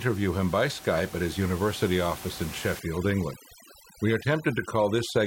interview him by Skype at his university office in Sheffield, England. We are tempted to call this